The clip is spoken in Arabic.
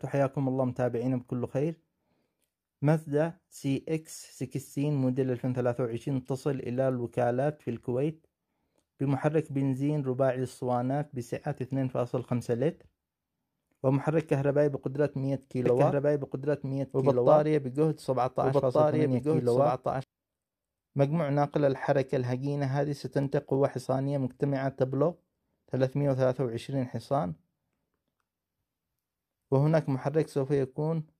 حياكم الله متابعينا بكل خير مازدا سي اكس 16 موديل 2023 تصل إلى الوكالات في الكويت بمحرك بنزين رباعي الصوانات بسعة 2.5 لتر ومحرك كهربائي بقدرة 100 وات وبطارية بجهد 17.8 وات مجموع ناقل الحركة الهجينة هذه ستنتج قوة حصانية مجتمعة تبلغ 323 حصان وهناك محرك سوف يكون